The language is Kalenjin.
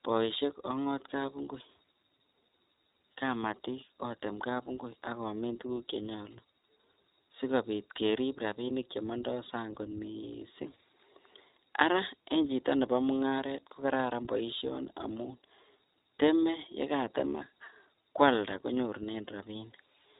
boishek ong'ot kabng'ui, kamatik otem kabung'ui ak omin tukuk chenyolu sikobit kerib rabinik chemondo sang kot mising, araa en chito nebo mung'aret ko kararan kot mising boishoni amun temee yekatemak kwalda konyorunen rabinik,